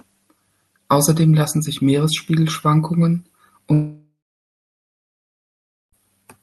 Außerdem lassen sich Meeresspiegelschwankungen